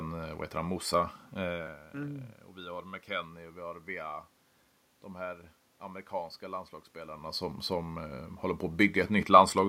eh, vad heter han, Musa. Eh, mm. Och vi har McKennie, vi har Vea. De här amerikanska landslagsspelarna som, som eh, håller på att bygga ett nytt landslag